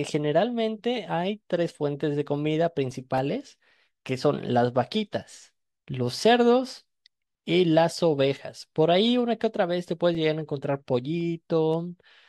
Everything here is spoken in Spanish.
generalmente hay tres fuentes de comida principales, que son las vaquitas, los cerdos y las ovejas. Por ahí una que otra vez te puedes llegar a encontrar pollito,